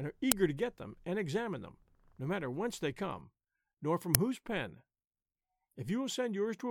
and are eager to get them and examine them, no matter whence they come, nor from whose pen. If you will send yours to a